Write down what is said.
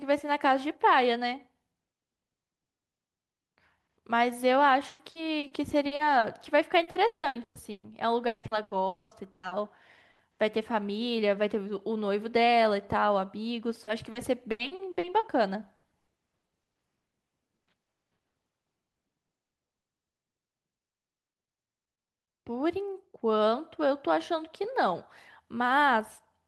que vai ser na casa de praia, né? Mas eu acho que, que seria. Que vai ficar interessante, assim. É um lugar que ela gosta e tal. Vai ter família, vai ter o o noivo dela e tal, amigos. Eu acho que vai ser bem, bem bacana. Por enquanto, eu tô achando que não. Mas